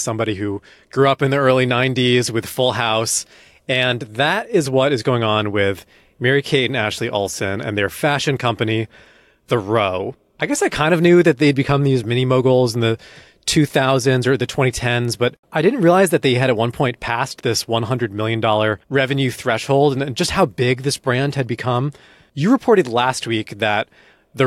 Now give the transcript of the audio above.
somebody who grew up in the early 90s with Full House. And that is what is going on with Mary Kate and Ashley Olsen and their fashion company, The Row. I guess I kind of knew that they'd become these mini moguls in the 2000s or the 2010s, but I didn't realize that they had at one point passed this $100 million revenue threshold and just how big this brand had become. You reported last week that the